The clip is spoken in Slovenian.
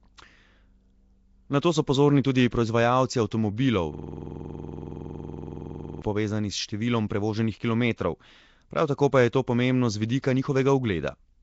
Na to so pozorni tudi proizvajalci avtomobilov, povezani s številom prevoženih kilometrov, prav tako pa je to pomembno z vidika njihovega ugleda.